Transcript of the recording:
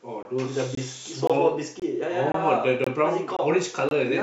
oh those small oh the the brown orange color is it